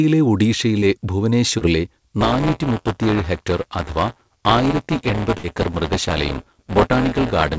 ഒഡീഷയിലെ ഭുവനേശ്വറിലെ നാന്നൂറ്റി മുപ്പത്തിയേഴ് ഹെക്ടർ അഥവാ ആയിരത്തി എൺപത് ഏക്കർ മൃഗശാലയും ബൊട്ടാണിക്കൽ ഗാർഡനും